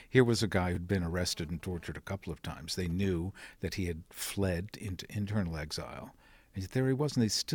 here was a guy who'd been arrested and tortured a couple of times. They knew that he had fled into internal exile. And there he was, and they still